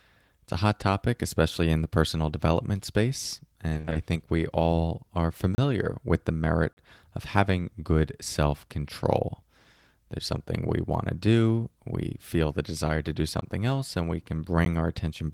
It's a hot topic, especially in the personal development space, and I think we all are familiar with the merit of having good self control. There's something we want to do, we feel the desire to do something else, and we can bring our attention